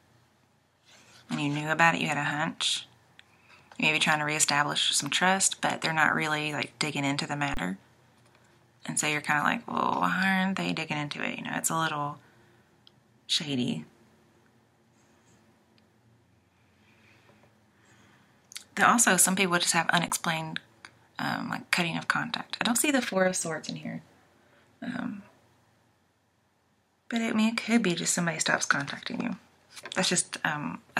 and you knew about it, you had a hunch. You may be trying to reestablish some trust, but they're not really like digging into the matter. And so you're kind of like, well, why aren't they digging into it? You know, it's a little shady. also, some people just have unexplained, um, like cutting of contact. I don't see the Four of Swords in here. Um, but I mean, it could be just somebody stops contacting you. That's just um, a